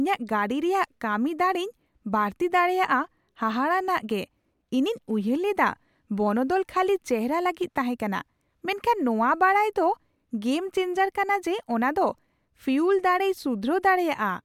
ᱤᱧᱟᱹᱜ ᱜᱟᱹᱰᱤ ᱨᱮᱭᱟᱜ ᱠᱟᱹᱢᱤ ᱫᱟᱹᱲᱮᱧ ᱵᱟᱹᱲᱛᱤ ᱫᱟᱲᱮᱭᱟᱜᱼᱟ ᱦᱟᱦᱟᱲᱟᱱᱟ ᱜᱮ ᱾ ᱤᱧᱤᱧ ᱩᱭᱦᱟᱹᱨ ᱞᱮᱫᱟ ᱵᱚᱱᱚᱫᱚᱞ ᱠᱷᱟᱹᱞᱤ ᱪᱮᱦᱨᱟ ᱞᱟᱹᱜᱤᱫ ᱛᱟᱦᱮᱸᱠᱟᱱᱟ, ᱢᱮᱱᱠᱷᱟᱱ ᱱᱚᱣᱟ ᱵᱟᱰᱟᱭ ᱫᱚ ᱜᱮᱢ ᱪᱮᱱᱡᱟᱨ ᱠᱟᱱᱟ ᱡᱮ ᱚᱱᱟ ᱫᱚ ᱯᱷᱤᱩᱣᱞ ᱫᱟᱲᱮᱭ ᱥᱩᱫᱷᱨᱟᱹᱣ ᱫᱟᱲᱮᱭᱟᱜᱼᱟ ᱾